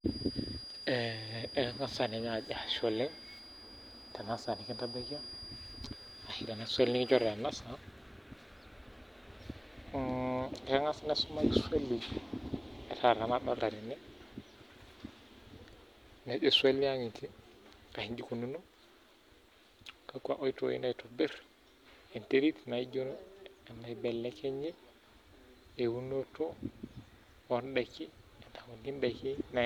ee eng'as ninye Ashe oleng Tena saa nikintabaikia arashu Tena swali nikinjorita oo ang'as naisumaki swali ena nadolita tene nejo swali naa ini eikunono kakua oitoi naitobir enterit nibelekeny eunoto oo ndakin